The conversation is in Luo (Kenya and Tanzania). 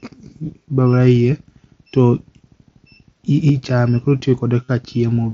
iba abaya iye to ichame kotiyo kode kaka chiemo